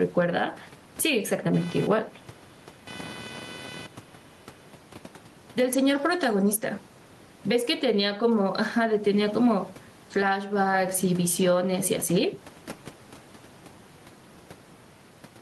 recuerda sigue exactamente igual. Del señor protagonista. ¿Ves que tenía como, ajá, de- tenía como flashbacks y visiones y así?